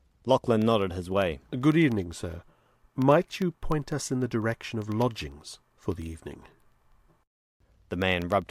Lachlan nodded his way. Good evening, sir. Might you point us in the direction of lodgings for the evening? The man rubbed